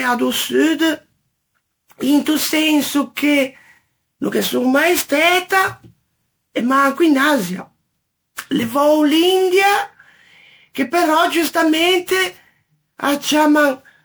do Sud, into senso che no ghe son mai stæta e manco in Asia, levou l'India, che però giustamente â ciamman